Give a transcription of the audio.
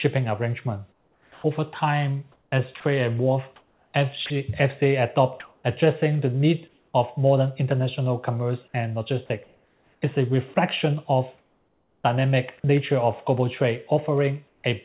shipping arrangement. Over time, as trade evolved, FCA adopt addressing the need of modern international commerce and logistics. It's a reflection of dynamic nature of global trade, offering a